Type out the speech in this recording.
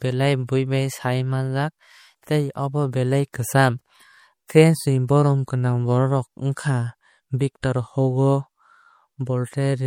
belai bui bai sai manjak tei abo belai kwcham. French ni borom gwnang borok rok ongkha victor hugo Voltaire